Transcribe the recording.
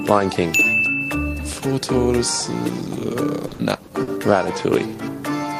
Lion King. Four tortoises. Uh, nah. Ratatouille.